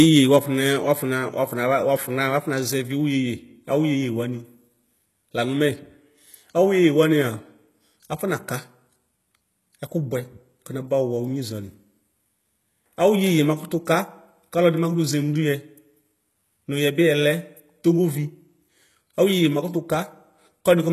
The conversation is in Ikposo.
Yeye wafɔ na wafɔnɛ zɛvi wʋ awʋ yeye wani lanʋ mɛ awʋ iyeye wania afɔnaka ɛkʋbʋɛ kɛnabɔ ninyeza li awʋ iyeye makʋta ka kɔlɔdi makʋtʋ zemʋ dʋyɛ nʋ yebi ɛlɛ togovi awiyeye makʋtʋ ka kɔlɔdi kɔ